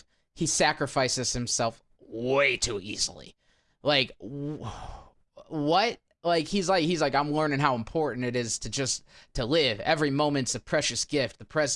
he sacrifices himself way too easily. Like what? Like he's like he's like I'm learning how important it is to just to live. Every moment's a precious gift. The presents